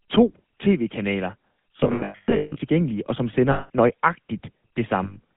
to tv-kanaler, som er relativt tilgængelige og som sender nøjagtigt det samme,